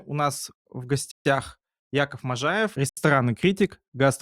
у нас в гостях Яков Можаев, ресторанный критик,